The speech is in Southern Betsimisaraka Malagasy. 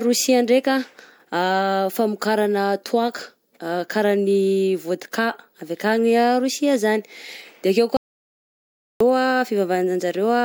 Rosia ndraika ah, famokarana toàka, karany vodka avy akany a Rosia zagny, de akeo koa ah fivavahana anjareo ah